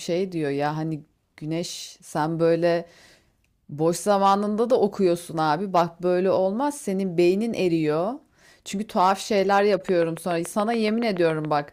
şey diyor ya hani Güneş sen böyle Boş zamanında da okuyorsun abi. Bak böyle olmaz. Senin beynin eriyor. Çünkü tuhaf şeyler yapıyorum sonra. Sana yemin ediyorum bak.